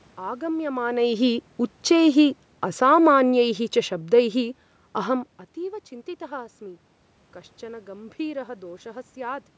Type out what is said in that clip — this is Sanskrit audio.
आगम्यमानैः उच्चैः असामान्यैः च शब्दैः अहम् अतीव चिन्तितः अस्मि, कश्चन गम्भीरः दोषः स्यात्